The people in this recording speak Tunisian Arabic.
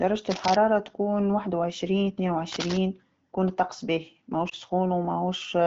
درجة الحراره تكون واحد وعشرين ثنين وعشرين يكون الطقس باهي ماهوش سخون وماهوش